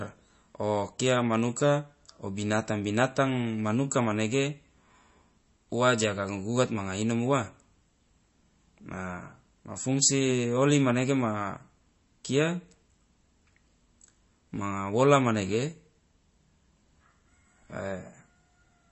okia manuku obinatang binatang manuka manege uwa ja ganggu gugat manga inomo wa na ma fungsi oli manege ma kia manga wola manege